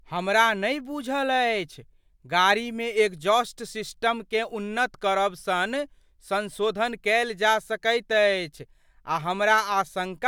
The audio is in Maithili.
हमरा नहि बूझल अछि गाड़ीमे एग्जॉस्ट सिस्टमकेँ उन्नत करब सन संशोधन कयल जा सकैत अछि आ हमरा आशंका